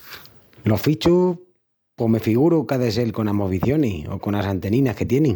Los bichus pos me figuru qu’á de sel conas movicionis o conas anteninas que tienin.